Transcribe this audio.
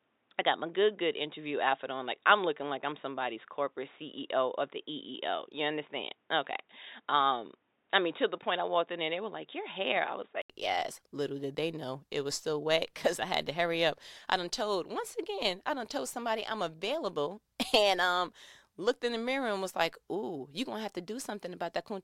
I got my good, good interview outfit on. Like, I'm looking like I'm somebody's corporate CEO of the EEO. You understand? Okay. Um, I mean, to the point I walked in and they were like, Your hair. I was like, Yes. Little did they know it was still wet because I had to hurry up. I done told, once again, I done told somebody I'm available and um looked in the mirror and was like, Ooh, you're going to have to do something about that Kunta